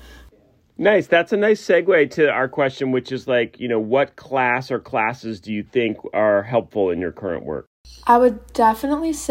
Nice. That's a nice segue to our question, which is like, you know, what class or classes do you think are helpful in your current work? I would definitely